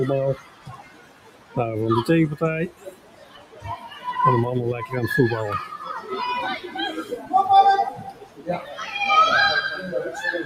allemaal. Daar van de tegenpartij. En de mannen lekker aan het voetballen.